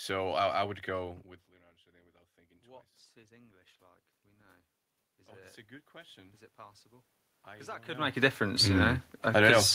So I, I would go with Leonardo without thinking twice. What's his English like? Do we know? Is oh, it, that's a good question. Is it passable? Because that could know. make a difference, you mm. know. I, don't know.